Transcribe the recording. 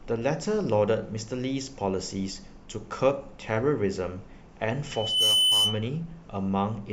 the latter lauded Mister Lee's policies to curb terrorism and foster harmony among